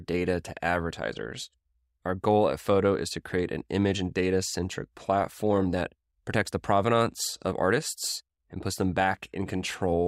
data to advertisers. Our goal at Foto is to create an image and data centric platform that protects the provenance of artists and puts them back in control